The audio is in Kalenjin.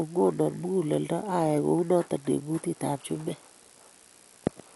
Kagogonon muguleldo ayai kunoto, eng kutitab chumbek